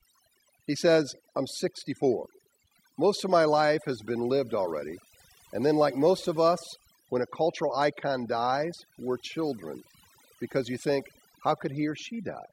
He says, I'm 64. Most of my life has been lived already. And then, like most of us, when a cultural icon dies, we're children because you think, how could he or she die?